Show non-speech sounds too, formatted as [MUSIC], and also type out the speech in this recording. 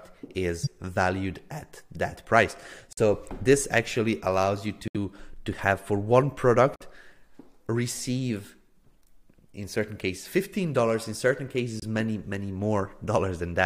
is valued at that price. So this actually allows you to, to have for one product, receive in certain cases $15 in certain cases many many more [LAUGHS] dollars than that